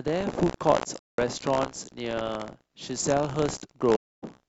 there food courts restaurants near Chiselhurst Grove